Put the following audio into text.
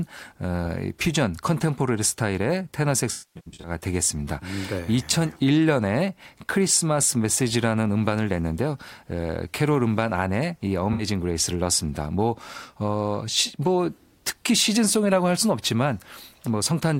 어, 퓨전 컨템포러리 스타일의 테너 색스폰 연주자가 되겠습니다. 네. 2001년에 크리스마스 메시지라는 음반을 냈는데요. 캐롤 음반 안에 이 어메이징 그레이스를 넣었습니다. 뭐 어뭐 뭐 특히 시즌송이라고 할 수는 없지만 뭐